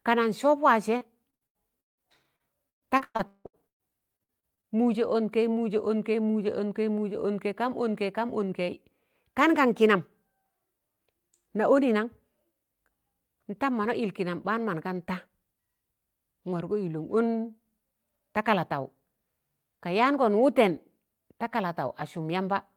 kaman sọb wa sẹ, ta kalataụ mụụjẹ ọn kẹị, mụụjẹ ọn kẹị, mụụje ọn kẹị kaam ọn kẹị, kaam ọn kẹị, kaam ọn kẹị. Kan gan kịnam na ọnị nan? Ntam mana yịl kịnam ɓaan man gan ta n'wargọ ịlẹ n ọn kalataụ ta kalataụ, ka yaangọn wụten da kalataụ a sụm yamba,